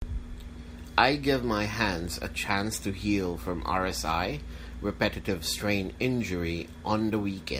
I give my hands a chance to heal from RSI (Repetitive Strain Injury) on the